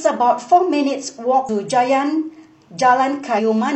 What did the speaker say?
about four minutes' walk to Jalan Kayu